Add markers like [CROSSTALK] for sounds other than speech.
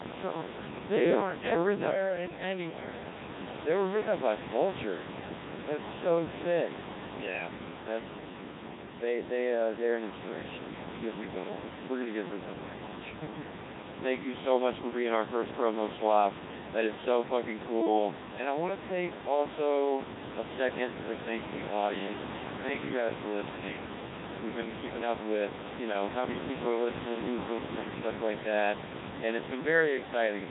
So they Dude, are everywhere up, and anywhere. They were written up by Vulture. That's so sick. Yeah, that's they they uh, they're an inspiration. It gives me goals. We're gonna get written up by [LAUGHS] Vulture. [LAUGHS] Thank you so much for being our first promo swap. That is so fucking cool. And I want to [LAUGHS] take also a second to thank the audience. Thank you guys for listening. We've been keeping up with, you know, how many people are listening, who's listening, stuff like that. And it's been very exciting. It's